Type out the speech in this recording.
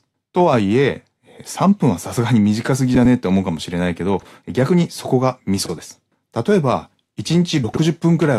とはいえ、3分はさすがに短すぎじゃねえって思うかもしれないけど、逆にそこがミソです。例えば、1日60分くらい